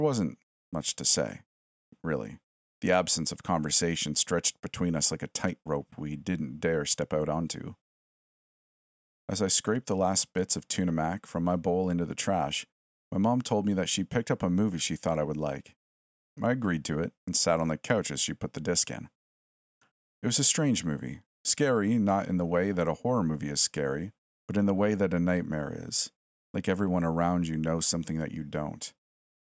wasn't much to say, really. The absence of conversation stretched between us like a tightrope we didn't dare step out onto. As I scraped the last bits of tuna mac from my bowl into the trash, my mom told me that she picked up a movie she thought I would like. I agreed to it and sat on the couch as she put the disc in. It was a strange movie, scary not in the way that a horror movie is scary, but in the way that a nightmare is, like everyone around you knows something that you don't.